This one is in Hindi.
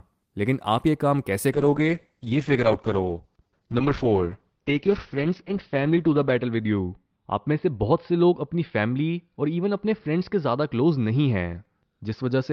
लेकिन आप ये काम कैसे करोगे ये फिगर आउट करो number four take your friends and family to the battle with you आप में से बहुत से लोग अपनी फैमिली और इवन अपने फ्रेंड्स के ज़्यादा क्लोज नहीं हैं जिस वजह से